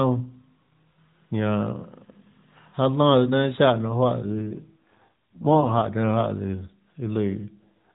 aunà ñanã jáhã lánã tsøã nénâ iâ siáhã nonê juáhã tsøã mónhà jáhã nénâ juáhã tsøã iã lùã